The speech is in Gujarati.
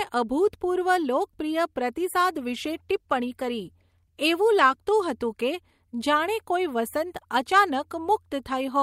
અભૂતપૂર્વ લોકપ્રિય પ્રતિસાદ વિશે ટિપ્પણી કરી, એવું લાગતું હતું કે જાણે કોઈ વસંત અચાનક મુક્ત થઈ